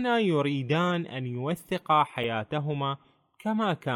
يريدان أن يوثقا حياتهما كما كانت